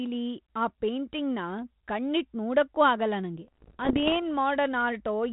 ಆ ಪೇಂಟಿಂಗ್‌ನ ಕಣ್ಣಿಟ್ ನೋಡಕ್ಕೂ ಆಗಲ್ಲ ನಂಗೆ; ಅದೇನ್‌ ಮಾಡರ್ನ್‌ ಆರ್ಟೋ